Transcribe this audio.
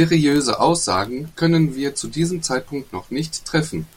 Seriöse Aussagen können wir zu diesem Zeitpunkt noch nicht treffen,